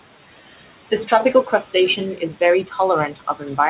This tropical crustacean is very tolerant of